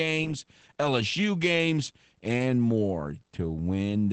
games, LSU games, and more. To win